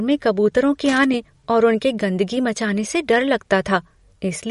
में कबूतरों के आने और उनके गंदगी मचाने से डर लगता था इसलिए